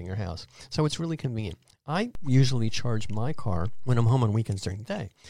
in your house. So it's really convenient. I usually charge my car when I'm home on weekends during the day